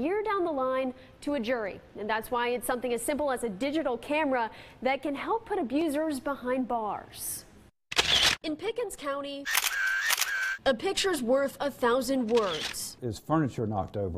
year down the line to a jury. And that's why it's something as simple as a digital camera that can help put abusers behind bars. In Pickens County, a picture's worth a thousand words. Is furniture knocked over?